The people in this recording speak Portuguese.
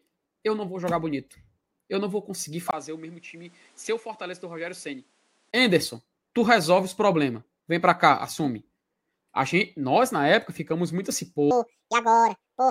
Eu não vou jogar bonito. Eu não vou conseguir fazer o mesmo time ser o Fortaleza do Rogério Ceni. Anderson, tu resolve os problemas. Vem para cá, assume. A gente, nós na época ficamos muito assim, pô, e agora? Pô,